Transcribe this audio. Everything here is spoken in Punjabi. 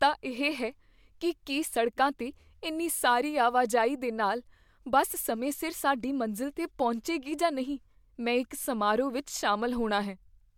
ਇਹ ਹੈ ਕੀ ਕੀ ਸੜਕਾਂ 'ਤੇ ਇੰਨੀ ਸਾਰੀ ਆਵਾਜਾਈ ਦੇ ਨਾਲ ਬੱਸ ਸਮੇਂ ਸਿਰ ਸਾਡੀ ਮੰਜ਼ਿਲ 'ਤੇ ਪਹੁੰਚੇਗੀ ਜਾਂ ਨਹੀਂ। ਮੈਂ ਇੱਕ ਸਮਾਰੋਹ ਵਿੱਚ ਸ਼ਾਮਲ ਹੋਣਾ ਹੈ।